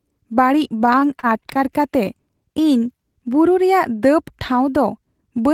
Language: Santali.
ᱵᱟᱹᱲᱤᱡ ᱵᱟᱝ ᱟᱴᱠᱟᱨ ᱠᱟᱛᱮ ᱤᱧ ᱵᱩᱨᱩ ᱨᱮᱭᱟᱜ ᱫᱟᱹᱵᱽᱴᱷᱟᱶ ᱫᱚ